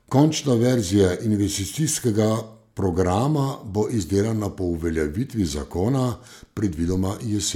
Končna verzija investicijskega programa bo izdelana po uveljavitvi zakona, predvidoma